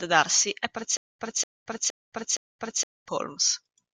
Darcy, è parzialmente Holmes.